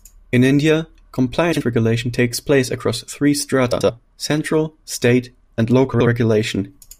In India, compliance regulation takes place across three strata: Central, State, and Local regulation.